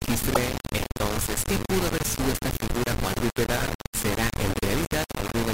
registre, entonces, ¿qué pudo haber sido esta figura cuadrúpeda? ¿Será en realidad algún